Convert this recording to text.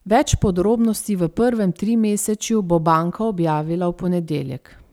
Več podrobnosti v prvem trimesečju bo banka objavila v ponedeljek.